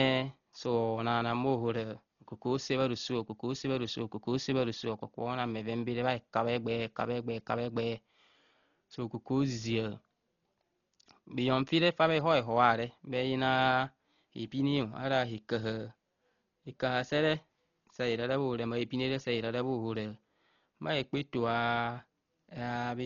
so nama hora okoko sebharoso okoko sebha roso okoko sebharoso okoko nan bheven bere bha hekabhe egbe ekabhe egbe ekabhe egbe sokoko izizia bhiyon fire ga bhihor ehuare bhi yina epine ara hekaha hekaha sere sahe rara bhahora ma hepine sere saherara bhahora bhahekpa efo aa